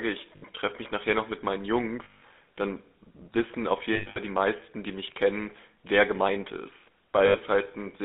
ich treffe mich nachher noch mit meinen Jungs, dann wissen auf jeden Fall die meisten, die mich kennen, wer gemeint ist. Weil das halt ein sehr